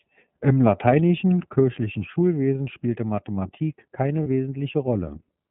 Im lateinischen, kirchlichen Schulwesen spielte Mathematik keine wesentliche Rolle.